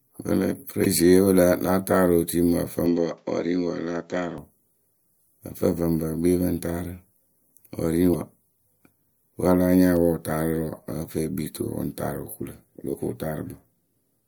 fɨrijiyǝ we láa taarɨ otuyǝ mɨŋ ǝfǝŋpǝ wǝ ri ŋ wǝ láa taarɨ wǝ. Ǝ fɨ ǝfǝŋpǝ e kpii pɨ ŋ taarɨ wǝ ri ŋ wǝ. We a láa nya ǝ pɨ wɨ taarɩ rǝ wǝǝ ǝ fɨ e kpii rɨ tuwǝ wɨ ŋ taarɨ wɨ kuŋ lǝ̈ wɨ lóo kuŋ wɨtaarɨkpǝ.